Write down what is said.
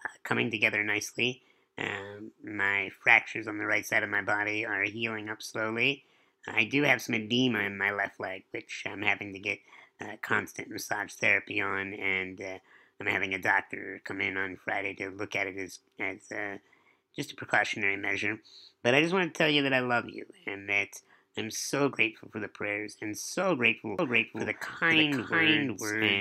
coming together nicely. Um, my fractures on the right side of my body are healing up slowly. I do have some edema in my left leg, which I'm having to get constant massage therapy on, and uh, I'm having a doctor come in on Friday to look at it as as uh, just a precautionary measure. But I just want to tell you that I love you, and that I'm so grateful for the prayers, and so grateful for the kind words,